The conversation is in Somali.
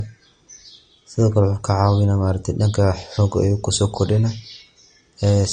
sidhokale waxu kacawinaa, maaraktee danka xooga sokordinaa, ee